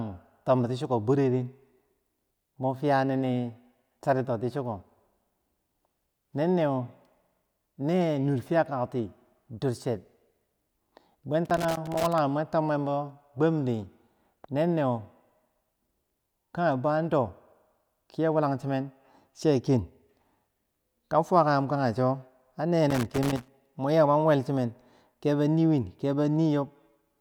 tombo ti chiko bruririn mun fiyah charito ti chikomo, nenneu ner nur fiyakakti ducher, bwantano mun wulagum mwer tom mwem bo gwam di kage bo her do, ki wulak chinen ken kanfuwakagum kage cho an nenen kemer, kebo yi win kebo yiyob